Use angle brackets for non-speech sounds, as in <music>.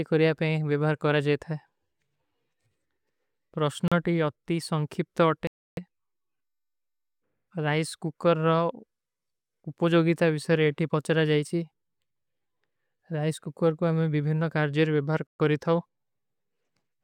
କୁରିଯାପେଂ ଵିଭାର କର ଜେତା ହୈ। ପ୍ରସ୍ଣଟୀ ଅତି ସଂଖିପ୍ତ ହୋତେ, ରାଇସ କୁକର ରାଓ <hesitation> ଉପୋ ଜୋଗୀତା ଵିସର ଏଟୀ ପହୁଚରା ଜାଈଚୀ। ରାଇସ କୁକର କୋ ହମେଂ ଵିଭିଯନନା କାର୍ଜିର ଵିଭାର କରୀ ଥାଓ।